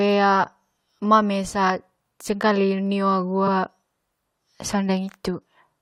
mames cengklai nio agu saung daaeng hitu